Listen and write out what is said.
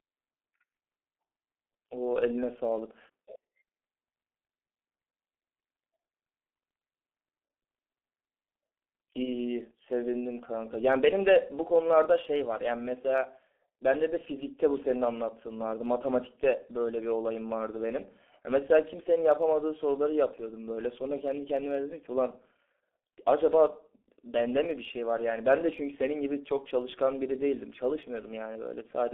O eline sağlık. İyi, sevindim kanka. Yani benim de bu konularda şey var. Yani mesela bende de fizikte bu senin anlattığın vardı. Matematikte böyle bir olayım vardı benim. Ya mesela kimsenin yapamadığı soruları yapıyordum böyle. Sonra kendi kendime dedim ki ulan acaba bende mi bir şey var yani? Ben de çünkü senin gibi çok çalışkan biri değildim. Çalışmıyordum yani böyle. Sadece